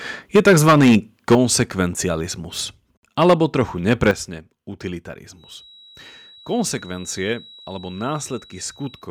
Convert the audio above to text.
je tzv. konsekvencializmus, alebo trochu nepresne utilitarizmus. Konsekvencie alebo následky skutkov